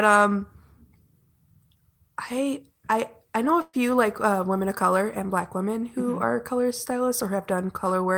um I I I know a few like uh, women of color and black women who mm-hmm. are color stylists or have done color